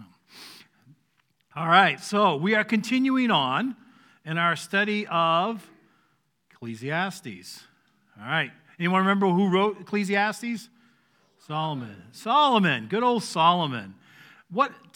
All right. So we are continuing on in our study of Ecclesiastes. All right. Anyone remember who wrote Ecclesiastes? Solomon. Solomon, good old Solomon. What